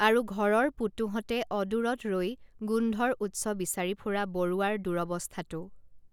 আৰু ঘৰৰ পুতুহঁতে অদূৰত ৰৈ গোন্ধৰ উৎস বিচাৰি ফুৰা বৰুৱাৰ দুৰৱস্থাটো